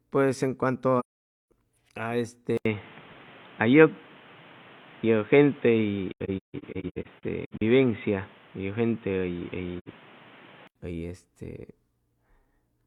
pues en cuento a este yʉg yʉ gente hʉy vivencia ye gente hʉy hʉy este